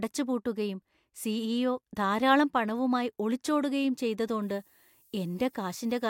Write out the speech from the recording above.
അടച്ചുപൂട്ടുകയും CEO. ധാരാളം പണവുമായി ഒളിച്ചോടുകയും ചെയ്തതോണ്ട് എന്‍റെ കാശിന്‍റെ